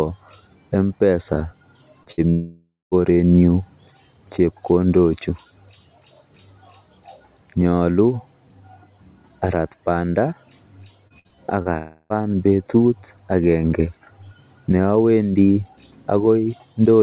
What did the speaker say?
M-Pesa chemi korenyun, chepkondok chu. Nyolu arat banda ak ataban betut agenge ne awendii agoi